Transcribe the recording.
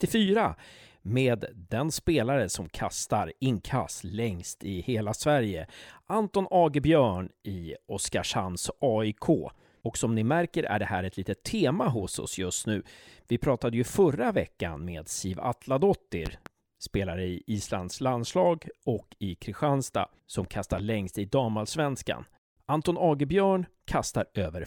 64 med den spelare som kastar inkast längst i hela Sverige, Anton Agebjörn i Oskarshamns AIK. Och som ni märker är det här ett litet tema hos oss just nu. Vi pratade ju förra veckan med Siv Atladottir, spelare i Islands landslag och i Kristianstad, som kastar längst i damallsvenskan. Anton Agebjörn kastar över